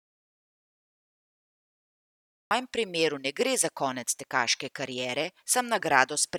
mojem primeru ne gre za konec tekaške kariere, sem nagrado